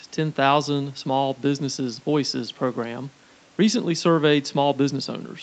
10,000 Small Businesses Voices program recently surveyed small business owners.